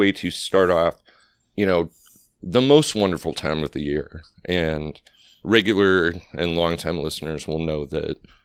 way to start off. You know, the most wonderful time of the year, and regular and long time listeners will know that